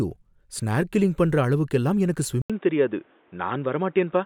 Snorkelling பண்ற அளவுக்கெல்லாம் எனக்கு ஸ்விம்மிங் தெரியாது, நான் வர மாட்டேன் பா!